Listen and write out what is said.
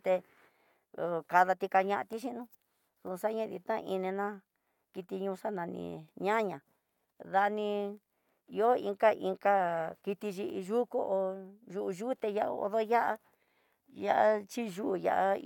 tité ho kadati kañati xhinó noxai taininá tikiño xa nani ñaña dani yo'o inka inka, kiti yuku hó yu yuté oduya'á ya'á niyuya